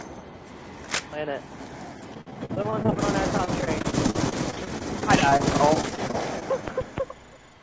Planet. The one hopping on that top train. I died. Oh.